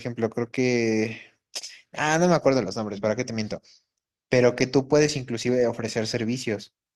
ejemplo, creo que... Ah, no me acuerdo los nombres, ¿para qué te miento? Pero que tú puedes inclusive ofrecer servicios,